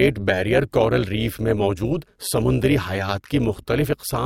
great barrier coral reef میں موجود سمندری حیات کی مختلف اقسام